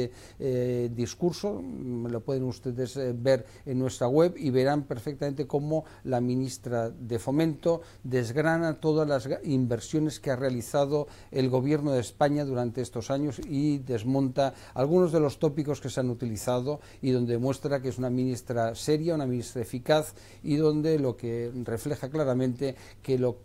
eh, discurso, mm, lo pueden ustedes eh, ver en nuestra web y verán perfectamente cómo la ministra de Fomento desgrana todas las inversiones que ha realizado el gobierno de España durante estos años y desmonta monta algunos de los tópicos que se han utilizado y donde muestra que es una ministra seria, una ministra eficaz y donde lo que refleja claramente que lo